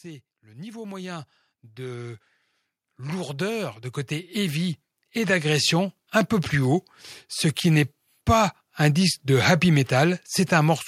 le niveau moyen de lourdeur, de côté heavy et d'agression un peu plus haut, ce qui n'est pas un disque de happy metal, c'est un morceau